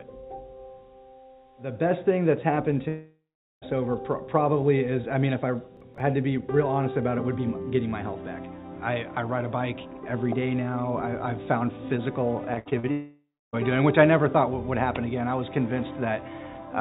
it. The best thing that's happened to sober probably is, I mean, if I had to be real honest about it, would be getting my health back. I, I ride a bike every day now. I, have found physical activities doing, which I never thought would happen again. I was convinced that